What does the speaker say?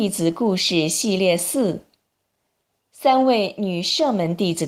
子故事系列四：三位女射门弟子